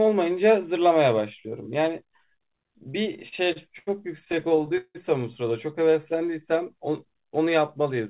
olmayınca zırlamaya başlıyorum. Yani bir şey çok yüksek olduysam o sırada çok heveslendiysem on- onu yapmalıyız.